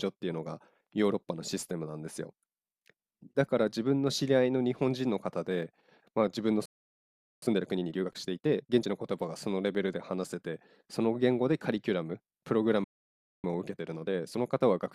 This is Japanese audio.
除っていうのがヨーロッパのシステムなんですよ。だから自分の知り合いの日本人の方で、まあ、自分の住んでる国に留学していて、現地の言葉がそのレベルで話せて、その言語でカリキュラム、プログラムを受けてるので、その方は学